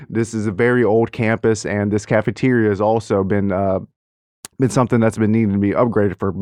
this is a very old campus, and this cafeteria has also been uh, been something that's been needing to be upgraded for